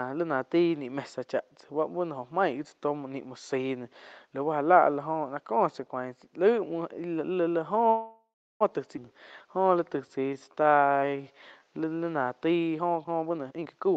lí náh taíh ni mesa cháh tsáh búh no jo main gi tsáh tó, muo sain noh já láh áh la oh náh có tsá cuain laig muoh la oh taig chaí no jo taig chai tsá tai li ná, li-li náh taih óh-óh báh ain gá cau